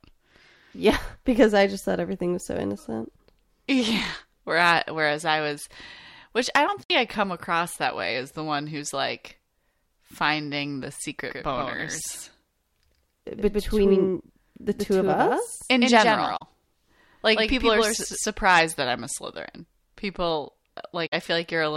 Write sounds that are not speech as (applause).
Yeah, (laughs) because I just thought everything was so innocent. Yeah. Whereas, whereas I was, which I don't think I come across that way as the one who's like finding the secret boners between the two of us in general. Like people are su- surprised that I'm a Slytherin. People like I feel like you're a